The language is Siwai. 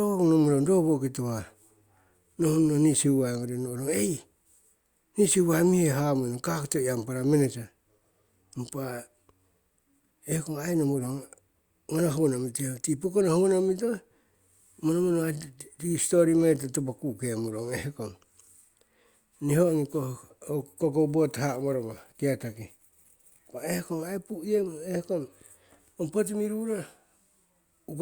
korokorogu nomurong rowoki tuhah, nohung nong ni siuwai ngoring, no'rong ei ni siuwai mihe hamuinong. Kakoto yangpara manager impa e'kong ai nomurong ngono howono mitihe, ti pokono howono mito, tiki stori meto topo kukemurong ehkong, niho ongikoh cocoa board haha'moromo kieta ki. Impa ai pu'yemuro e'kong ong poti miruro